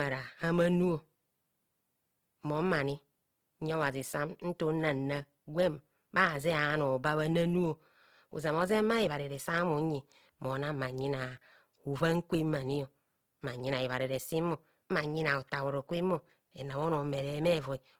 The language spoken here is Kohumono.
mmara ama nuo mom ani nyi obhazi sam nta una nra gwen bha haze anor babha nanuo ozama ozem bha hibharere sa me unyi mona mmanyine hovan kwemam. mmanyina hibharere simmo. mmayina hotabhoro kwemo henabhe onor mmere heme voi